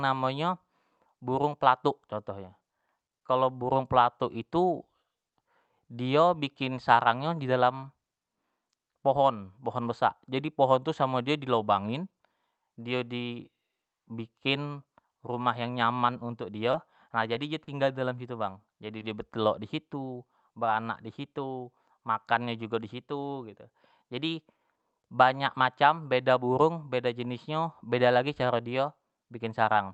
namonyo burung pelatuk contohnyo, kalau burung pelatuk itu dio bikin sarang nyo didalam pohon, pohon besak, jadi pohon tu samo dio tu di lobangin, dio di dibikin rumah yang nyaman untuk dio, nah dio tu tinggal didalam situ bang, jadi dio betelok disitu, beranak disitu, makan nyo jugo disitu gitu kan, jadi banyak macam beda burung, beda jenisnyo beda lagi caro dio bikin sarang,